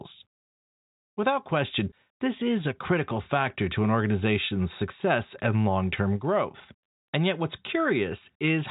Without question, this is a critical factor to an organization's success and long term growth. And yet, what's curious is